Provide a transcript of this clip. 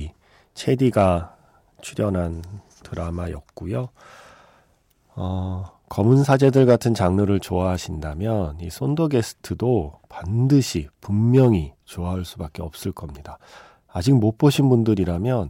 체디가 출연한 드라마였고요. 어, 검은 사제들 같은 장르를 좋아하신다면 이 손도 게스트도 반드시 분명히 좋아할 수밖에 없을 겁니다. 아직 못 보신 분들이라면